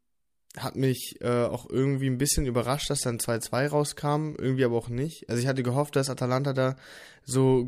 hat mich äh, auch irgendwie ein bisschen überrascht, dass dann 2-2 rauskam, irgendwie aber auch nicht. Also ich hatte gehofft, dass Atalanta da so